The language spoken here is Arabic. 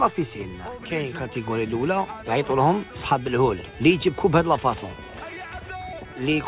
لابيسين كاين كاتيجوري الاولى يعيطوا لهم صحاب الهول اللي يجيبكم بهاد لافاسون اللي